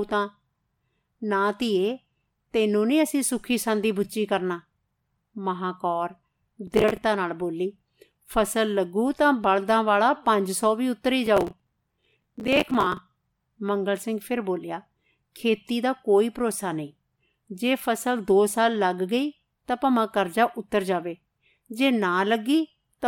ਤਾਂ ਨਾ ਧੀਏ ਤੈਨੂੰ ਨਹੀਂ ਅਸੀਂ ਸੁਖੀ ਸੰਦੀ ਬੁੱਚੀ ਕਰਨਾ ਮਹਾਕੌਰ ਦ੍ਰਿੜਤਾ ਨਾਲ ਬੋਲੀ ਫਸਲ ਲੱਗੂ ਤਾਂ ਬਲਦਾਂ ਵਾਲਾ 500 ਵੀ ਉਤਰੀ ਜਾਊ ਦੇਖ ਮਾਂ ਮੰਗਲ ਸਿੰਘ ਫਿਰ ਬੋਲਿਆ ਖੇਤੀ ਦਾ ਕੋਈ ਭਰੋਸਾ ਨਹੀਂ ਜੇ ਫਸਲ 2 ਸਾਲ ਲੱਗ ਗਈ ਤਾਂ ਭਾਵੇਂ ਕਰਜ਼ਾ ਉਤਰ ਜਾਵੇ ਜੇ ਨਾ ਲੱਗੀ ਤਾਂ